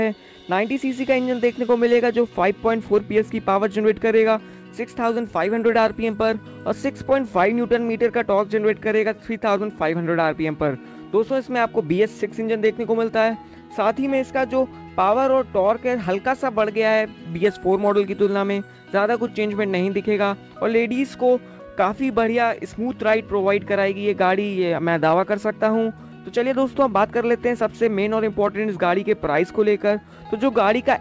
है 90 सीसी का इंजन देखने को मिलेगा जो 5.4 पीएस की पावर जनरेट करेगा 6500 आरपीएम पर और 6.5 न्यूटन मीटर का टॉर्क जनरेट करेगा 3500 आरपीएम पर दोस्तों इसमें आपको बी एस सिक्स इंजन देखने को मिलता है साथ ही में इसका जो पावर और टॉर्क है हल्का सा बढ़ गया है बी एस फोर मॉडल की तुलना में ज़्यादा कुछ चेंजमेंट नहीं दिखेगा और लेडीज़ को काफ़ी बढ़िया स्मूथ राइड प्रोवाइड कराएगी ये गाड़ी ये मैं दावा कर सकता हूँ तो चलिए दोस्तों हम बात कर लेते हैं सबसे मेन और इम्पोर्टेंट इस गाड़ी के प्राइस को लेकर तो जो गाड़ी का